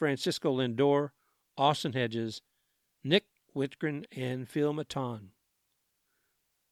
Francisco Lindor, Austin Hedges, Nick Wittgren, and Phil Maton.